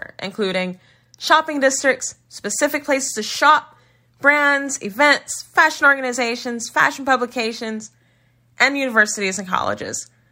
including shopping districts, specific places to shop, brands, events, fashion organizations, fashion publications, and universities and colleges.